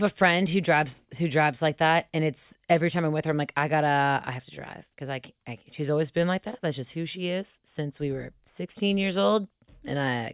a friend who drives who drives like that, and it's every time I'm with her, I'm like, I gotta, I have to drive because I, I, she's always been like that. That's just who she is since we were 16 years old, and I